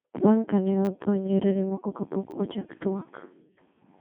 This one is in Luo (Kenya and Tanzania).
bang� ka ne otho nyiriri moko kapok ochak twak.